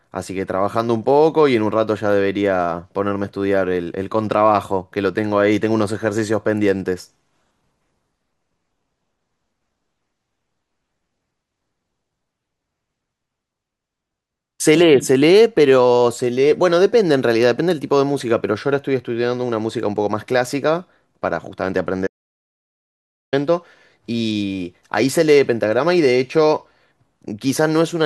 así que trabajando un poco y en un rato ya debería ponerme a estudiar el, el contrabajo, que lo tengo ahí, tengo unos ejercicios pendientes. Se lee, se lee, pero se lee, bueno, depende en realidad, depende del tipo de música, pero yo ahora estoy estudiando una música un poco más clásica para justamente aprender instrumento y ahí se lee pentagrama y de hecho quizás no es una